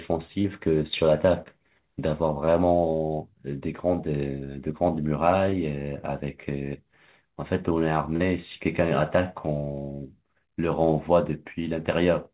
défensive que sur l'attaque, d'avoir vraiment euh, des grandes, euh, de grandes murailles, euh, avec, euh, En fait, on est armé et si quelqu'un attaque, on le renvoie depuis l'intérieur.